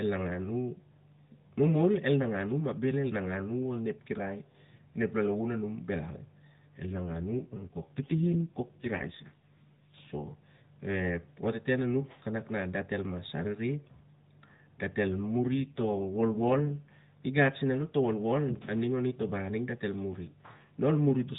el nangan u, momol el nangan u ma bel el nangan u el nangan u on kok titihon kok kirai sa. Dat el mas arere, dat el muri to wolwol, igat sen alo to wolwol aning, ito baran ning dat el muri. Mari